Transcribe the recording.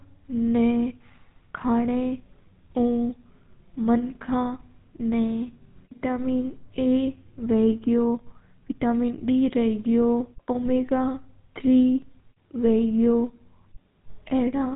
काव नाव vitamins A, D होगा आ